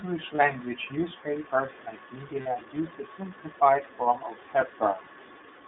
English-language newspapers and media use the simplified form of Hepburn.